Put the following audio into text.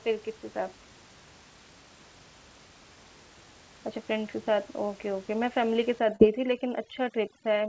फिर किसके साथ अच्छा फ्रेंड्स के साथ ओके ओके मैं फैमिली के साथ गई थी लेकिन अच्छा ट्रिप था मतलब